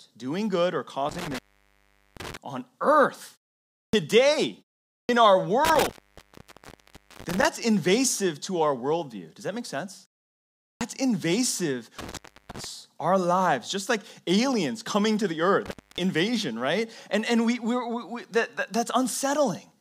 doing good or causing on earth today in our world, that's invasive to our worldview. Does that make sense? That's invasive us, our lives, just like aliens coming to the earth. invasion, right? And, and we, we, we, we that, that, that's unsettling